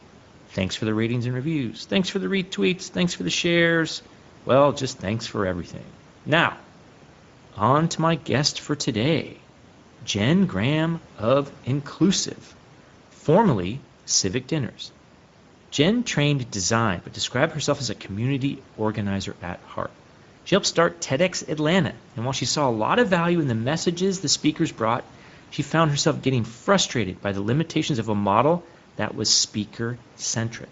Thanks for the ratings and reviews. Thanks for the retweets. Thanks for the shares. Well, just thanks for everything. Now, on to my guest for today, Jenn Graham of Inclusivv, formerly Civic Dinners. Jenn trained design, but described herself as a community organizer at heart. She helped start TEDx Atlanta, and while she saw a lot of value in the messages the speakers brought, she found herself getting frustrated by the limitations of a model that was speaker centric.